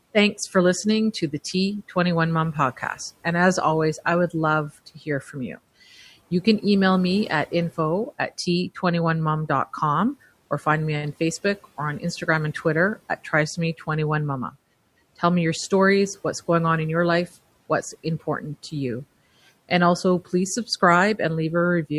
Thanks for listening to the T21 Mom podcast. And as always, I would love to hear from you. You can email me at info at t21mom.com or find me on Facebook or on Instagram and Twitter at trisomy21mama. Tell me your stories, what's going on in your life, what's important to you. And also, please subscribe and leave a review.